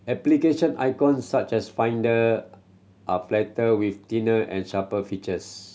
application icon such as Finder are flatter with thinner and sharper features